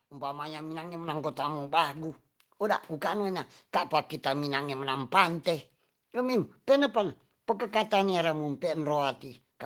umamne minang minang kotamubagu oda ukan ngana kapa kita minange menang pante kemin kenepe pekekate ne roati